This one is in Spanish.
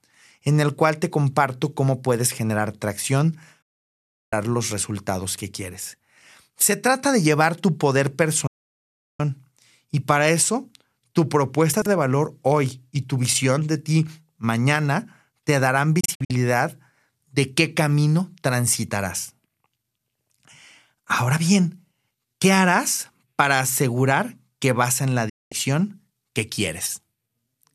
en el cual te comparto cómo puedes generar tracción lograr los resultados que quieres. Se trata de llevar tu poder personal acción. Y para eso, tu propuesta de valor hoy y tu visión de ti mañana te darán visibilidad de qué camino transitarás. Ahora bien, ¿qué harás para asegurar que vas en la dirección que quieres?